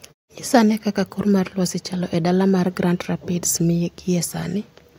Nyisa ane kaka kor lwasi chalo e dala mar Grand Rapids MI gie sani